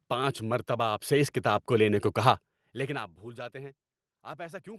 پانچ مرتہ آپ سے اس کتاب کو لینے کو کہا لیکن آپ بھول جاتے ہیں۔ آپ ایسا کیوں